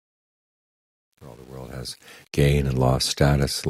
too. After all, the world has gain and loss, status,